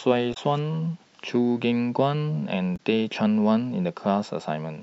Swee Suan Choo Keng Kwang and Teh Cheang Wan in The class assignment